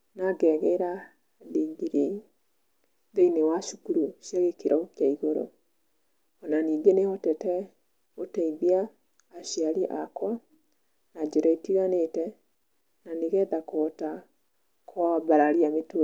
na ngegĩra na ndingiri thĩinĩ wa cũkuru cia gĩkĩro kĩa igũrũ, na ningĩ nĩhotete gũteithia aciari akwa na njĩra itiganĩte na nĩgetha kũhota kwambararia mĩtũrĩre